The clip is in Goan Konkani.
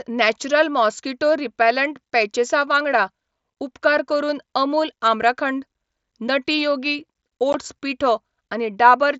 नेचरल मॉस्किटो रिपेलेंट पॅचेसा वांगडा, उपकार करून अमूल आमराखंड, नटी योगी ओट्स पिठो आनी डाबर